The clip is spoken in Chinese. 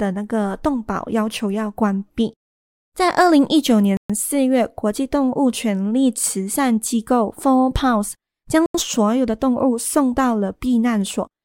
的那个动保要求要关闭。在二零一九年四月，国际动物权利慈善机构 Four Paws 将所有的动物送到了避难所，